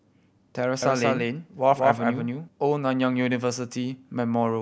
Terrasse Lane Wharf Avenue Old Nanyang University Memorial